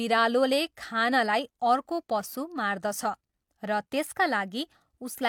बिरालोले खानलाई अर्को पशु मार्दछ र त्यसका लागि उसलाई